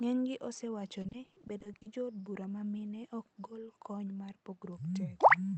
Ngenygi osewaho ni, bedo gi jood bura ma mine, okgol kony mar pogruok teko.